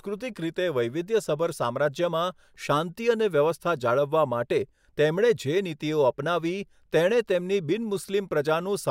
સાંસ્કૃતિક રીતે વૈવિધ્યસભર સામ્રાજ્યમાં શાંતિ અને વ્યવસ્થા જાળવવા માટે, તેમણે જે નીતિઓ અપનાવી તેમણે તેમની બિન મુસ્લિમ પ્રજાનું